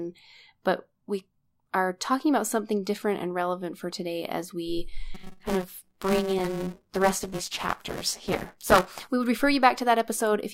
and are talking about something different and relevant for today as we kind of bring in the rest of these chapters here. So we would refer you back to that episode if